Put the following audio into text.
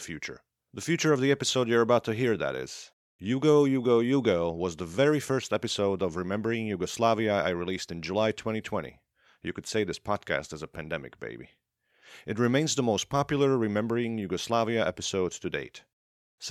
future. The future of the episode you're about to hear, that is. Yugo, Yugo, Yugo was the very first episode of Remembering Yugoslavia I released in July 2020. You could say this podcast is a pandemic baby. It remains the most popular Remembering Yugoslavia episode to date.